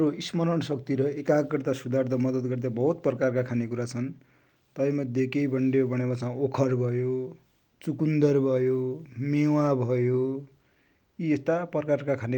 स्मरणसक्ति र एकाग्रता सुधार गर्न मदत गर्ने बहुत प्रकारका खानेकुरा छन । तै मध्ये केइ भन्डेहो भनेपछा ओखर भयो, चुकुन्दर भयो, मेवा भयो, यि यस्ता प्रकार का